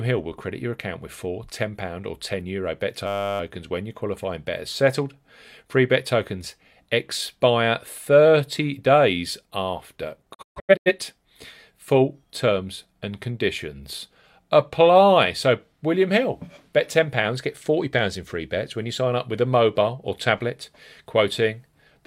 Hill will credit your account with four £10 or €10 Euro bet tokens when your qualifying bet is settled. Free bet tokens expire 30 days after credit. Full terms and conditions apply. So William Hill. Bet £10, get £40 in free bets when you sign up with a mobile or tablet, quoting